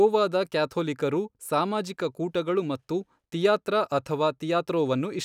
ಗೋವಾದ ಕ್ಯಾಥೋಲಿಕರು ಸಾಮಾಜಿಕ ಕೂಟಗಳು ಮತ್ತು ತಿಯಾತ್ರ ಅಥವಾ ತಿಯಾತ್ರೋವನ್ನು